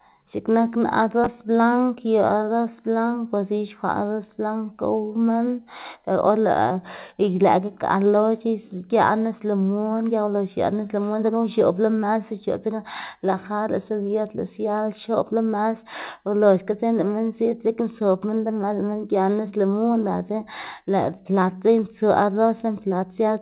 x̱iꞌk nak na yu arros blank yu arros blakn bos ix̱uxkwaꞌ arros blank gow minn o or lëꞌ y lëꞌkga galoc̲h̲e giaꞌ nis limun giaꞌ xlox xiaꞌ nis limun dzekna uxob lo mës ux̱ob dzekna lëꞌ jar lëꞌ seviyet lëꞌ siala x̱ob lo mës oloxga dzekna lëꞌ minn ziꞌd dzekna zob minn lo mës lëꞌ minn gia nis limun ga dzekna lëꞌ plat dzekna tsu arros lën plat sia